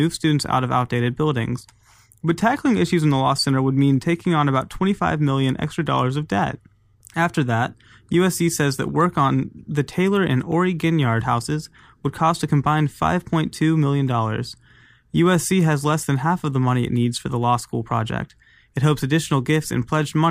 move students out of outdated buildings. But tackling issues in the law center would mean taking on about 25 million extra dollars of debt. After that, USC says that work on the Taylor and Horry-Guignard houses would cost a combined $5.2 million. USC has less than half of the money it needs for the law school project. It hopes additional gifts and pledged